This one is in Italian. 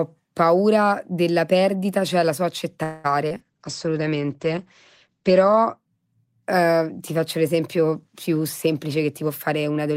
ho paura della perdita, cioè la so accettare, assolutamente, però eh, ti faccio l'esempio più semplice che ti può fare un